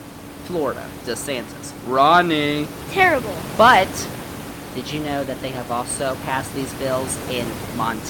Florida, DeSantis. Ronnie. Terrible. But did you know that they have also passed these bills in